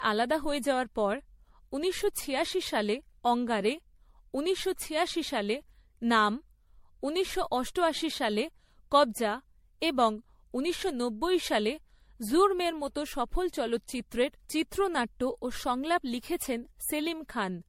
আলাদা হয়ে যাওয়ার পর ঊনিশশো ছিয়াশি সালে ‘অঙ্গারে’, ঊনিশশো ছিয়াশি সালে ‘নাম’, ঊনিশশো অষ্টআশি সালে ‘কব্জ়া’ এবং ঊনিশশো নব্বই সালে ‘জুর্ম’ এর মতো সফল চলচ্চিত্রের চিত্রনাট্য ও সংলাপ লিখেছেন সেলিম খান।